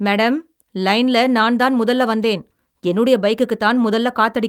Madam, லைன்ல நான்தான் முதல்ல வந்தேன். என்னுடைய பைக்குக்குத்தான் முதல்ல காத்தடிக்கனும்.